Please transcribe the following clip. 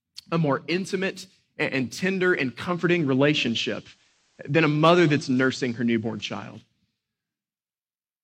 a more intimate and tender and comforting relationship than a mother that's nursing her newborn child.